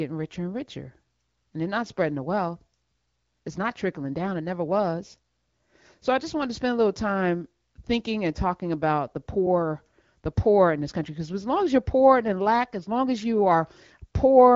getting richer and richer. And they're not spreading the wealth. It's not trickling down. It never was. So I just wanted to spend a little time thinking and talking about the poor, the poor in this country. Because as long as you're poor and in lack, as long as you are poor,